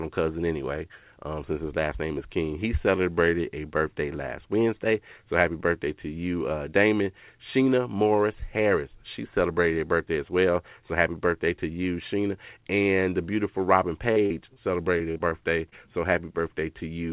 him cousin anyway, um, since his last name is King. He celebrated a birthday last Wednesday. So happy birthday to you, uh, Damon. Sheena Morris Harris, she celebrated a birthday as well. So happy birthday to you, Sheena. And the beautiful Robin Page celebrated a birthday. So happy birthday to you,